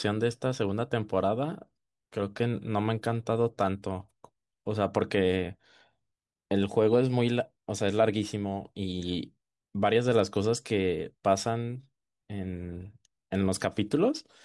de esta segunda temporada, creo que no me ha encantado tanto. O sea, porque El juego es muy, la- o sea, es larguísimo y varias de las cosas que pasan en, en los capítulos